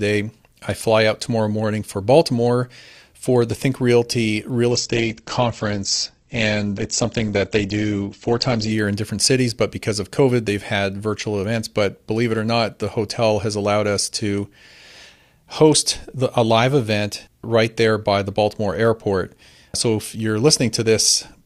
today I fly out tomorrow morning for Baltimore for the Think Realty Real Estate Conference. And it's something that they do four times a year in different cities. But because of COVID, they've had virtual events. But believe it or not, the hotel has allowed us to host the, a live event right there by the Baltimore airport. So if you're listening to this